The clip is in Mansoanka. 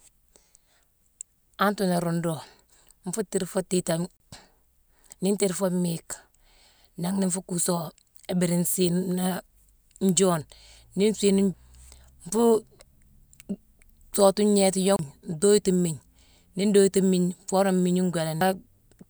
antere nla ruundu, nfuu tiirfo tiitane Nii ntiirfo mmiigh, nanghna nfuu kuuso mbhiiri nsiine- na- njoone. Nii nsiine nfuu soowoti ngnééti, yongu mmiigne, duiyiti mmiigne. Nii nduiyiti mmiigne, foo worama mmiigne ngééla nsaa